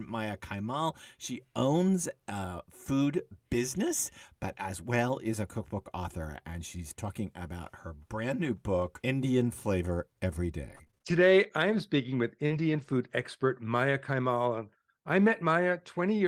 Maya Kaimal. She owns a food business, but as well is a cookbook author. And she's talking about her brand new book, Indian Flavor Every Day. Today, I am speaking with Indian food expert Maya Kaimal I met Maya 20